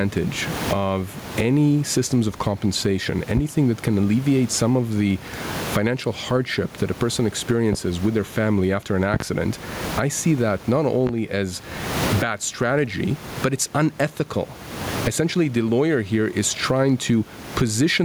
advantage of any systems of compensation, anything that can alleviate some of the financial hardship that a person experiences with their family after an accident, I see that not only as bad strategy, but it's unethical. Essentially, the lawyer here is trying to position